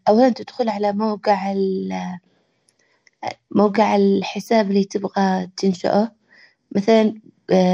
اولا تدخل على موقع موجع الحساب اللي تبغى تنشأه. مثلا